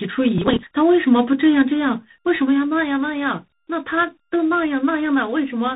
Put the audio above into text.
出疑问，他为什么不这样这样？为什么要那样那样？那他都那样那样了，为什么